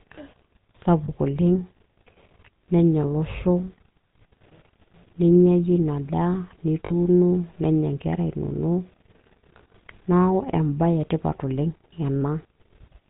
sapuk oleng nenya olosho ninyia yie ina daa nituuno nenya inkera inonok naaku embaye etipat oleng ena